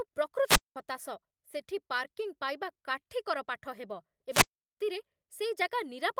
ପ୍ରକୃତରେ ହତାଶ। ସେଠି ପାର୍କିଂ ପାଇବା କାଠିକର ପାଠ ହେବ, ରାତିରେ ସେଇ ଜାଗା ନିରାପଦ